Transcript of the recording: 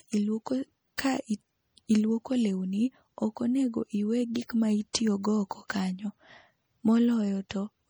iluoko ka iluoko lewni ook onego iwe gik ma ne itiyo go oko kanyo. moloyo to